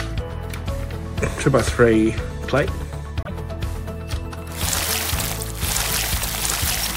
2 by 3 plate.